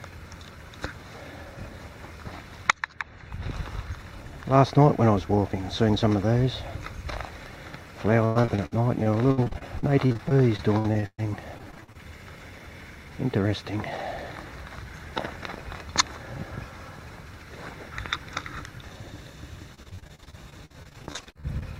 last night when I was walking, seen some of those flowers open at night now, little native bees doing their thing. Interesting.